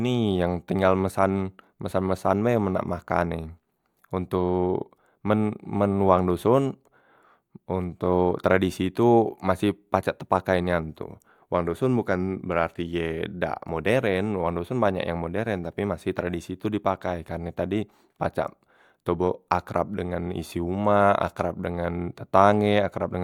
ini yang tinggal mesan, mesan mesan be men nak makan e untok men wang doson ontok tradisi tu masih pacak te pakai nian tu, wang doson bukan berarti ye dak moderen, wang doson banyak yang moderen tapi masi tradisi tu di pakai karne tadi pacak toboh akrab dengan isi umah, akrab dengan tetangge, akrab dengan